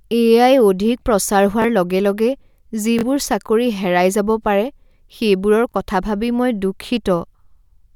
AI. অধিক প্ৰচাৰ হোৱাৰ লগে লগে যিবোৰ চাকৰি হেৰাই যাব পাৰে সেইবোৰৰ কথা ভাবি মই দুঃখিত।